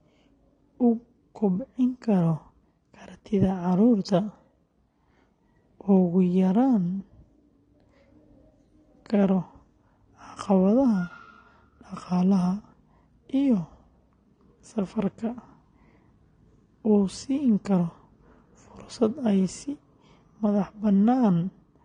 u kobcin karo kartida carruurta, u yarayn karo caqabadaha dhaqaalaha iyo safarka, u siin karo fursad ay si madaxbannaan